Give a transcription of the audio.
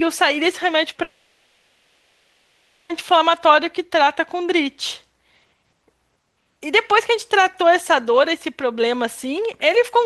sair desse remédio pra anti-inflamatório que trata condrite. E depois que a gente tratou essa dor, esse problema, assim, ele ficou